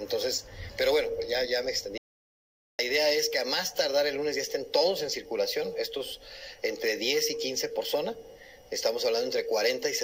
Entonces, pero bueno, pues ya, ya me extendí. idea es que a más tardar el lunes ya estén todos en circulación, estos entre 10 y 15 por zona, estamos hablando entre 40 y